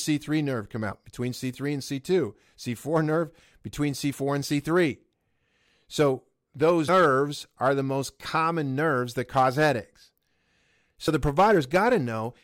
C3 nerve come out? Between C3 and C2. C4 nerve between C4 and C3. So those nerves are the most common nerves that cause headaches. So the provider's got to know